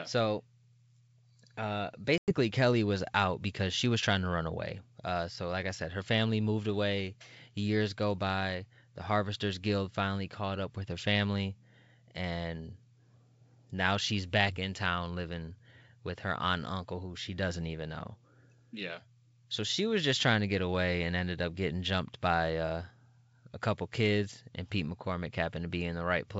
So uh, basically Kelly was out because she was trying to run away. Uh, so like I said, her family moved away. Years go by. The Harvesters Guild finally caught up with her family, and now she's back in town living with her aunt uncle who she doesn't even know. Yeah. So she was just trying to get away and ended up getting jumped by uh, a couple kids, and Pete McCormick happened to be in the right